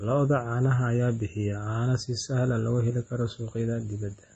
Lo'da caanaha ayaa bixiya caano si sahal ah looga heli karo suuqyada dibadda.